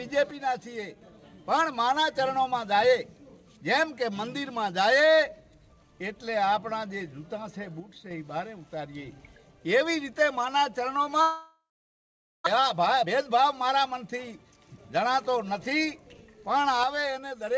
બીજેપીના છીએ પણ માના ચરણોમાં જાય જેમ કે મંદિરમાં જાય એટલે આપણા જે જૂતા છે બૂટ છે એ બહારે ઉતારીએ એવી રીતે માના ચરણોમાં ભેદભાવ મારા મનથી જણાતો નથી પણ આવે એને દરેકને